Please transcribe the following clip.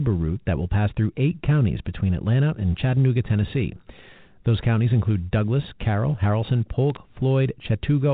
route that will pass through eight counties between Atlanta and Chattanooga, Tennessee. Those counties include Douglas, Carroll, Haralson, Polk, Floyd, Chattooga,